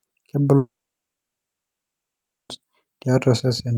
kebulu tiatua osesen